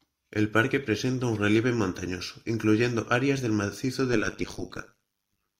El parque presenta un relieve montañoso, incluyendo áreas del macizo de la Tijuca.